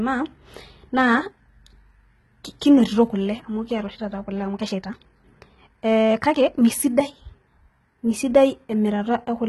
oima naa kinotito kule ekiyata oshi tata kule kake ore iltunganak